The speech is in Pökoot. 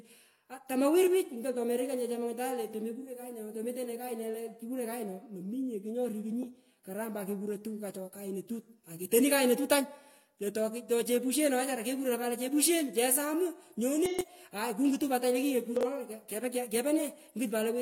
tomoloir pich ngutonyi lo tomerikanyinye tae chemangang tae lo tomekutenyi koine tometononyi kayne lo kikirunye kaya lo mominye kunyorikunyi karam pat kekuroi kugh pat kaynotut aketoni kaynotu tang lo to chepushen ooh wechara kekuroi patlo lo chepushen, chsamugh nyone aai kungutu pat tany to kikekuron pe ne ngut pat lo